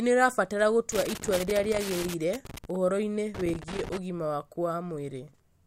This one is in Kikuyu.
nĩ ũrabatara gũtua itua rĩrĩa rĩagĩrĩire ũhoro-inĩ wĩgiĩ ũgima waku wa mwĩrĩ.